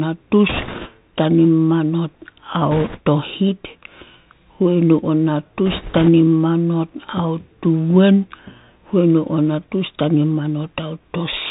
natus tanim ao manot ao tohit, huenu o natus tanim o manot ao tuwen, huenu o natus tanim o manot ao tosia,